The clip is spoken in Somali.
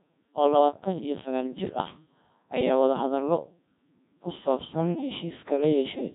oo labatan iyo sagal jir ah, ayaa wadahadalo ku saabsan heshiiska la yeeshay